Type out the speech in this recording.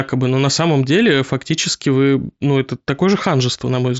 якобы, но на самом деле фактически вы, ну это такое же ханжество, на мой